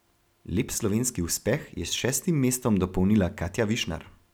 Lep slovenski uspeh je s šestim mestom dopolnila Katja Višnar.